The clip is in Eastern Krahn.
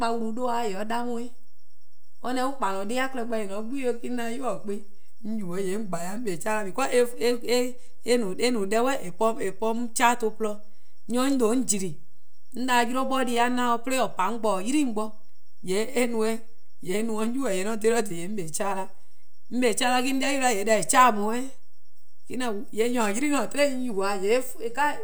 wlu 'duhba' or 'da 'on 'weh, or 'da on kpa :an-a'a: deh+-a klehkpeh :en :ne-a 'de 'gbu 'weh 'o, 'de 'on 'da 'yu :or kpa-a 'on yubo or :yee' on 'kpa 'o keleh 'da 'weh becaues eh no deh eh po-a 'on keleh ton :gwlii', 'ye 'on :due' on :gli-a 'on no-a bor deh+-a na 'o 'de :or pa-a 'o bo :or 'yli-a 'on bo :yee' eh no :yee eh no-dih 'on 'yueh: :yee' :mor 'on :dhe-dih :dheee: :yee' 'on 'kpa 'o keleh 'da 'weh. 'On 'kpa 'o 'keleh-dih 'de 'on 'dei' yu 'da :yee' :eh keleh on :weh, 'de 'da 'o nyor :or 'yli-a 'an-a 'tiei' 'on yubo-or, :yee' dhih 'jeh